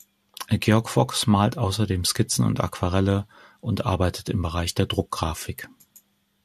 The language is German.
Georg Fox malt außerdem Skizzen und Aquarelle und arbeitet im Bereich der Druckgrafik.